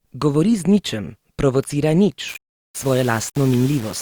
Govori z ničem, provocira nič, svojo lastno minljivost.